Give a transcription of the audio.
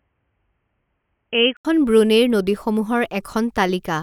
এইখন ব্ৰুণেইৰ নদীসমূহৰ এখন তালিকা।